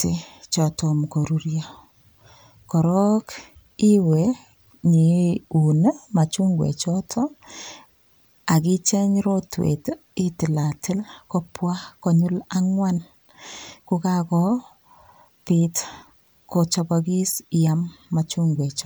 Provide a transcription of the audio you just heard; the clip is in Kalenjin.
cho tomo koruryo korok iwe nyiun machunguek choto akicheny rotwet itilatil kibwa konyil angwan kokakobit kochobokis iam machunguek